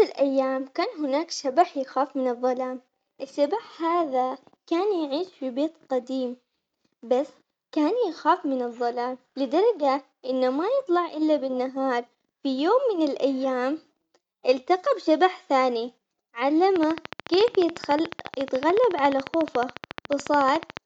الأيام كان هناك شبح يخاف من الظلام، الشبح هذا كان يعيش في بيت قديم بس كان يخاف من الظلام لدرجة إنه ما يطلع إلا بالنهار، في يوم من الأيام التقى بشبح ثاني علمه كيف يتخ- يتغلب على خوفه وصار